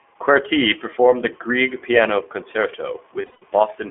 Kuerti performed the Grieg Piano Concerto with the Boston